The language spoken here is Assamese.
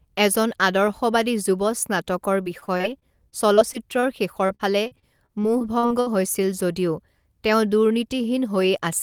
এজন আদৰ্শবাদী যুৱ স্নাতকৰ বিষয়ে চলচ্চিত্ৰৰ শেষৰ ফালে মোহভঙ্গ হৈছিল যদিও তেওঁ দুৰ্নীতিহীন হৈয়ে